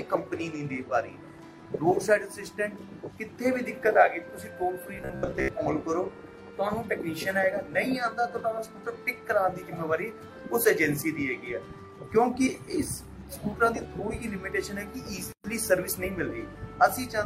company ਨਹੀਂ ਦੇ ਪਾਰੀ ਰੋਡ ਸਾਈਡ ਅਸਿਸਟੈਂਟ ਕਿੱਥੇ ਵੀ ਦਿੱਕਤ ਆ ਗਈ ਤੁਸੀਂ ਟੋਲ ਫ੍ਰੀ ਨੰਬਰ ਤੇ ਕਾਲ ਕਰੋ ਤੁਹਾਨੂੰ ਟੈਕਨੀਸ਼ੀਅਨ ਆਏਗਾ ਨਹੀਂ ਆਂਦਾ ਤਾਂ ਤੁਹਾਨੂੰ ਸਕੂਟਰ ਪਿਕ ਕਰਾਉਣ ਦੀ ਜ਼ਿੰਮੇਵਾਰੀ ਉਸ ਏਜੰਸੀ ਦੀ ਹੈਗੀ ਹੈ ਕਿਉਂਕਿ ਇਸ ਸਕੂਟਰਾਂ ਦੀ ਥੋੜੀ ਜਿਹੀ ਲਿਮਿਟੇਸ਼ਨ ਹੈ ਕਿ ਈਜ਼ੀਲੀ ਸਰਵਿਸ ਨਹੀਂ ਮਿਲ ਰਹੀ ਅਸੀਂ ਚਾਹੁੰਦੇ